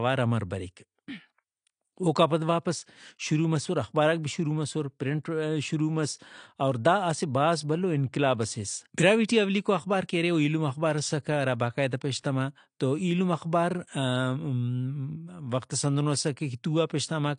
توار امر بریک۔ اوکا پد واپس شروع مسر اخباراک بھی شروع مسر پرنٹ شروع مس اور دا اسہ بھاز بھلو انقلابس ایس۔ براہوئی ٹی اولیکو اخبار کہ ارے او ایلم اخبار اسکہ ہرا باقاعدہ پیشتما تو ایلم اخبار وختس ہندنو اسکہ کہ تُو آ پیشتماکہ